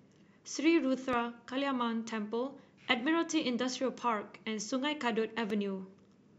Sri Ruthra Kaliamman Temple Admiralty Industrial Park and Sungei Kadut Avenue